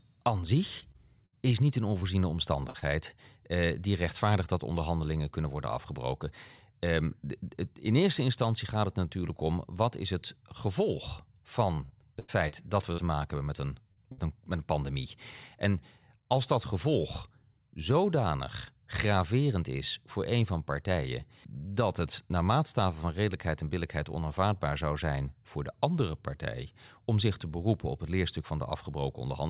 aan zich is niet een onvoorziene omstandigheid eh, die rechtvaardigt dat onderhandelingen kunnen worden afgebroken. Ehm, in eerste instantie gaat het natuurlijk om wat is het gevolg van het feit dat we te maken hebben met een, met een, met een pandemie. En als dat gevolg zodanig graverend is voor een van partijen. Dat het naar maatstaven van redelijkheid en billijkheid onaanvaardbaar zou zijn voor de andere partij om zich te beroepen op het leerstuk van de afgebroken onderhandeling.